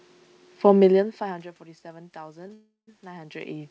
four million five hundred forty seven thousand nine hundred eighty